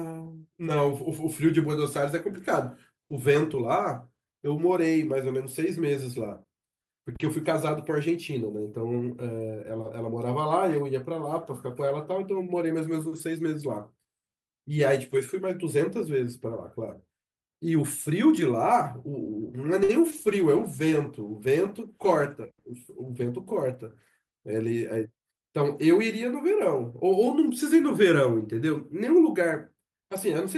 não, o, o frio de Buenos Aires é complicado. O vento lá, eu morei mais ou menos seis meses lá. Porque eu fui casado com a Argentina, né? Então, eh, ela, ela morava lá, eu ia para lá para ficar com ela e tal. Então, eu morei mais ou menos uns seis meses lá. E aí depois fui mais 200 vezes para lá, claro. E o frio de lá, o, o- não é nem o frio, é o vento. O vento corta. O, o vento corta. Ele, aí- então, eu iria no verão. Ou, ou não precisa ir no verão, entendeu? Nenhum lugar. Assim, a não ser